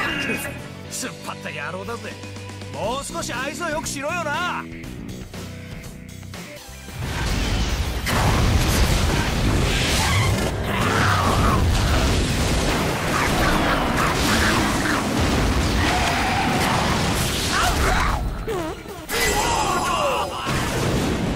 突っ張った野郎だぜもう少し愛想よくしろよな